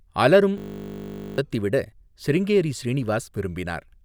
அலறும் துரத்திவிட சிருங்கேரி ஸ்ரீநிவாஸ் விரும்பினார்.